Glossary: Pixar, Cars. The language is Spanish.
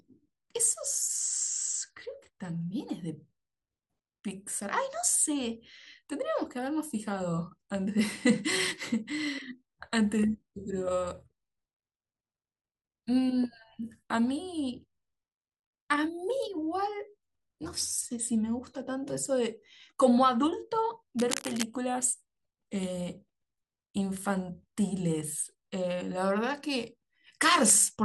eso es- creo que también es de Pixar. Ay, no sé. Tendríamos que habernos fijado antes de- antes, de- pero mm, a mí, a mí igual. No sé si me gusta tanto eso de, como adulto, ver películas eh, infantiles. Eh, la verdad que... Cars, por